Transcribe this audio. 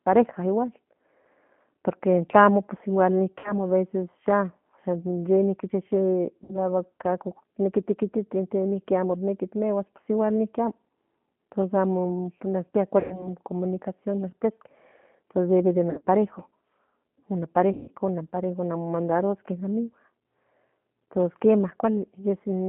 pareja igual porque amo niqui amo ya ye niqui melacuatl ano tekitis pues amo ninqui amo parejo un pareja icon mandaruaske igual enotsbcuali in